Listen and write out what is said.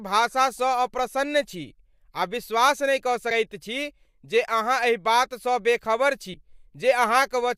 भाषासँ अप्रसन्न छी आ विश्वास नहि कऽ सकैत छी जे अहाँ एहि बातसँ बेखबर छी जे अहाँक